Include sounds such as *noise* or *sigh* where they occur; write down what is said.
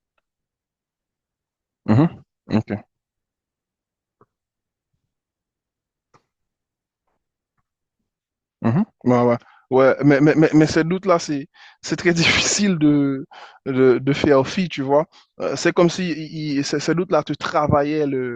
mhm. Ok. Mhm. Ouais, ouais. Ouais, mais, mais, mais, mais ces doutes-là, c'est, c'est très *laughs* difficile de, de, de faire fi, tu vois. Euh, c'est comme si il- il- ces ces doutes-là te travaillaient le,